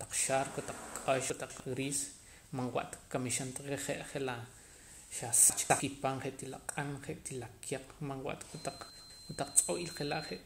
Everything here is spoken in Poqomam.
xaar kotaq k'ox kotaq gris man wa'ta kamixe'n taqee' je' je' la xa saq cha kipaan je'tii laa q'an je'tii la kiaq man wa'ta kotaq kotaq tz'oo'il je' laa'